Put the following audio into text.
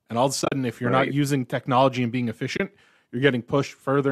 And all of a sudden, if you're right. not using technology and being efficient, you're getting pushed further